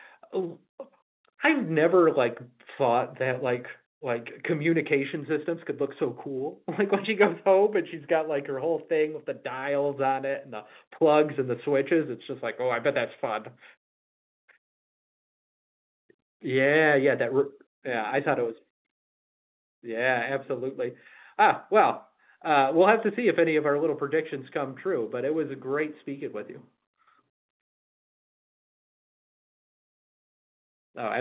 I've never like thought that like like communication systems could look so cool. Like when she goes home and she's got like her whole thing with the dials on it and the plugs and the switches, it's just like, oh, I bet that's fun. Yeah, yeah, that re- yeah, I thought it was yeah, absolutely. Ah, well, uh we'll have to see if any of our little predictions come true, but it was great speaking with you. Oh,